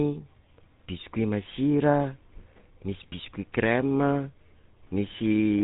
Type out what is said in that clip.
biscuit masira, misy biscuit creme, misy